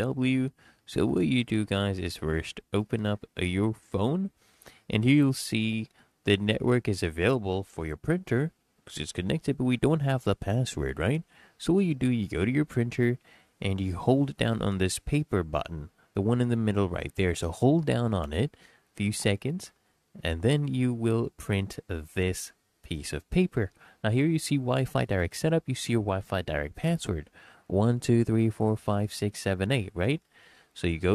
So what you do guys is first open up your phone, and here you'll see the network is available for your printer, because it's connected, but we don't have the password, right? So what you do, you go to your printer, and you hold down on this paper button, the one in the middle right there. So hold down on it, a few seconds, and then you will print this piece of paper. Now here you see Wi-Fi Direct Setup, you see your Wi-Fi Direct password, 1, 2, 3, 4, 5, 6, 7, 8, right? So you go